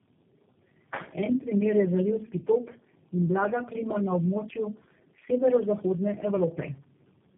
En primer je zalivski tok in blaga klima na območju Severozahodne Evrope.